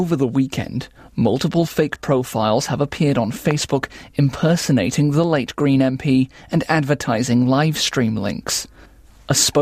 Over the weekend, multiple fake profiles have appeared on Facebook impersonating the late Green MP and advertising live stream links. A